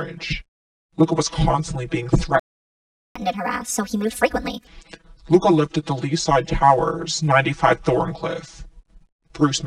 marriage. Luka was constantly being threatened and harassed, so he moved frequently. Luka lived at the Leaside Towers, 95 Thorncliffe, Bruce